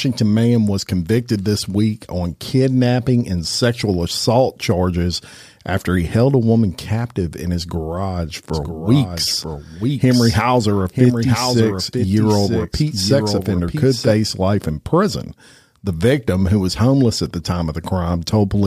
Washington man was convicted this week on kidnapping and sexual assault charges after he held a woman captive in his garage for weeks. Henry Hauser, a 56 year old repeat sex offender, could face life in prison. The victim, who was homeless at the time of the crime, told